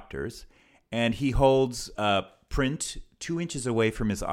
diopters, and he holds a print two inches away from his